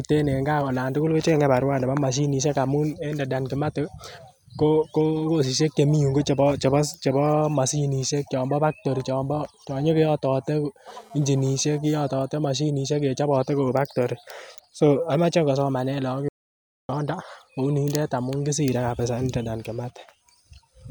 kiten en kaa akicheng kibarua nekiten amun ko kosishek chemii ko bo mashinisiek ih chonbo baktori chon inyokoyatate inchinisiek akeyatate kouu baktori komache kosomanen lak yundon ngamuun kisire en Dedan Kimathi